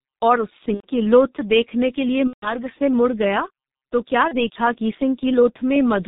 और उस सिंह की लोथ देखने के लिए मार्ग से मुड़ गया तो क्या देखा कि सिंह की लोथ में